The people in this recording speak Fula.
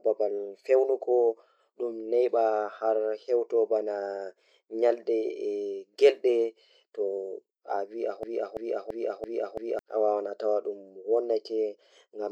ko ndiyam haali to be tokkugo. So fishi